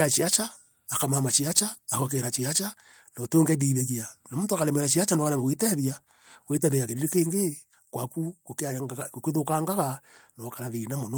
ciaca, akamama ciaca, agookira ciaca, na uti uungi athithagia. Na muntu akaremera ciaca no aremwe gwitethia gwitania na kirindi kiingi kwaku kukiajanga, gukithukangaga na ukarea thiina mono